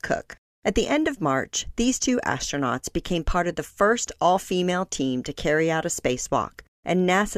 Koch, at the end of March, these two astronauts became part of the first all female team to carry out a spacewalk, and NASA